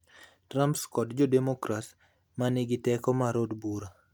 Trump kod jo demokrats ma nigi teko mar od bura